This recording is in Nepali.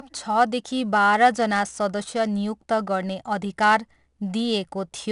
छदेखि बाह्रजना सदस्य नियुक्त गर्ने अधिकार दिइएको थियो।